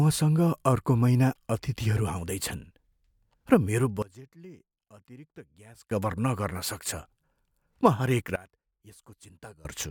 मसँग अर्को महिना अतिथिहरू आउँदैछन्, र मेरो बजेटले अतिरिक्त ग्यास कभर नगर्न सक्छ। म हरेक रात यसको चिन्ता गर्छु।